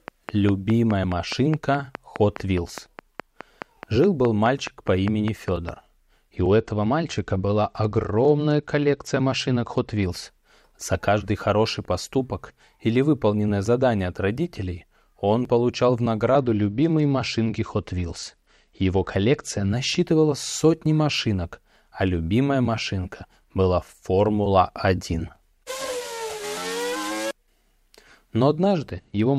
Любимая машинка Hot Wheels. Жил-был мальчик по имени Федор. И у этого мальчика была огромная коллекция машинок Hot Wheels. За каждый хороший поступок или выполненное задание от родителей он получал в награду любимые машинки Hot Wheels – его коллекция насчитывала сотни машинок, а любимая машинка была Формула-1. Но однажды его